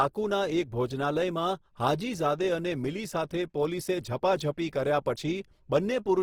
બાકુના એક ભોજનાલયમાં હાજીઝાદે અને મિલી સાથે પોલીસે ઝપાઝપી કર્યા પછી, બંને